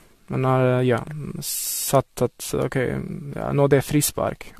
Men har, ja, sagt at OK, ja, nå det er frispark.